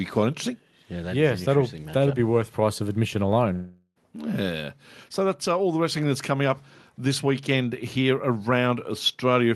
quite interesting. Yeah, that yes, that'll that'll be worth price of admission alone. Yeah. So that's uh, all the wrestling that's coming up this weekend here around Australia. If